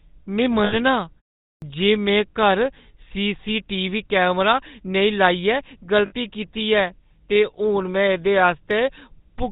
मैं मन्ननां जे में घर सी.सी.टी.वी. कैमरा नेईं लाइयै गलती कीती ऐ ते हून में एह्दे आस्तै